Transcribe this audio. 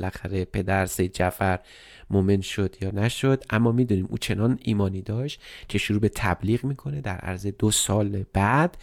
بالاخره پدر سید جعفر مؤمن شد یا نشد اما میدونیم او چنان ایمانی داشت که شروع به تبلیغ میکنه در عرض دو سال بعد